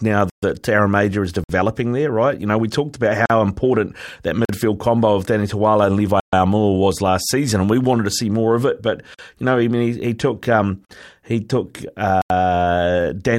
now that Aaron Mauger is developing there, right? You know, we talked about how important that midfield combo of Danny Toala and Levi Aumua was last season, and we wanted to see more of it. But you know, I mean, he, he took. Um, he took uh, Danny